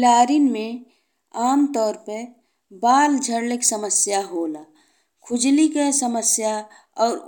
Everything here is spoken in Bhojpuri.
बिलारिन में अमतौर पे बार झड़ने के समस्या, खुजली के समस्या और